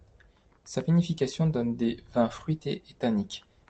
Sa vinification donne des vins fruités et tanniques,